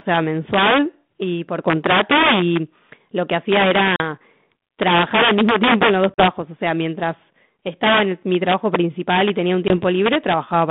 sea, mensual y por contrato, y lo que hacía era trabajar al mismo tiempo en los dos trabajos, o sea, mientras estaba en el- mi trabajo principal y tenía un tiempo libre, trabajaba